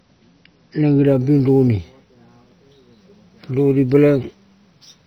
neng geniang pi roni. Roni peleng